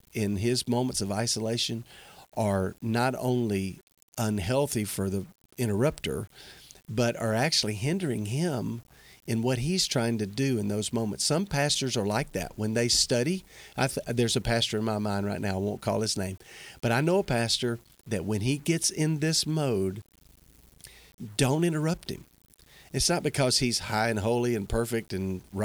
in his moments of isolation are not only unhealthy for the interrupter, but are actually hindering him in what he's trying to do in those moments. Some pastors are like that. When they study, th- there's a pastor in my mind right now, I won't call his name, but I know a pastor that when he gets in this mode, don't interrupt him. It's not because he's high and holy and perfect and